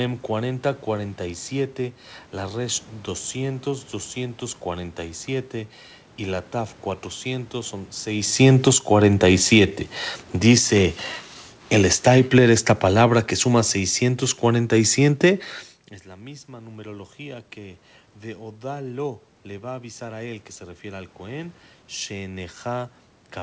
MEM 40, 47, la Resh 200, 247 y la TAF 400 son 647. Dice el stapler, esta palabra que suma 647, es la misma numerología que de Odalo le va a avisar a él que se refiere al Cohen, Sheneja